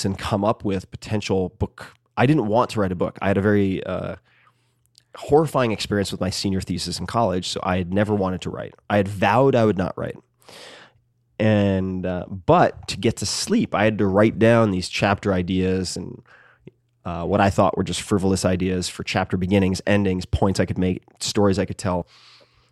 and come up with potential book I didn't want to write a book. I had a very uh, horrifying experience with my senior thesis in college, so I had never wanted to write. I had vowed I would not write. And uh, but to get to sleep, I had to write down these chapter ideas and uh, what I thought were just frivolous ideas for chapter beginnings, endings, points I could make, stories I could tell